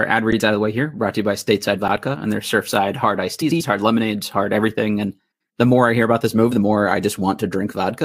ad reads out of the way here. Brought to you by Stateside Vodka and their Surfside hard iced teas, hard lemonades, hard everything. And the more I hear about this move, the more I just want to drink vodka.